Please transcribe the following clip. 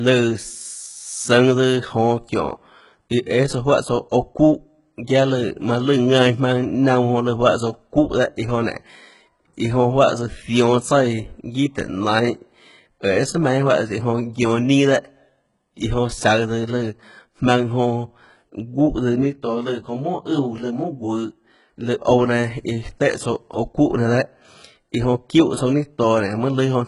Lùã sssss sùnå tsøã jonå çiónhå iã õâ tsouã juáhã ouã çúhã guiaâ lù ðanã maønã naunã jonã lùã juáhã tsouã çúhã dehâ iã jonã nénå iã jonã juáhã tsøã zionå tsaíã guiâ tùhå nainhå æê sùà meinhâ juáhã tsøã iã jonã guionå ninâ dehâ iã jonã saøå tsøã lùã jmaønã jonã guúhã tsøã ninâ toå lùã monà úã lùã monà guøhå lùã ouã nenã iã téhã tsouã auã çúhã nenã dehâ iã jonã çiúhã tsouã ninâ toå nénå mønâ lùã jonã